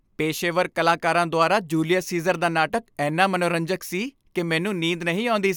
ਪੇਸ਼ੇਵਰ ਕਲਾਕਾਰਾਂ ਦੁਆਰਾ ਜੂਲੀਅਸ ਸੀਜ਼ਰ ਦਾ ਨਾਟਕ ਇੰਨਾ ਮਨੋਰੰਜਕ ਸੀ ਕਿ ਮੈਨੂੰ ਨੀਂਦ ਨਹੀਂ ਆਉਂਦੀ